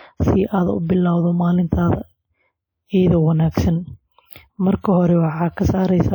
si aad u bilowdo maalintaada si wanaagsan; marka hore, ka saar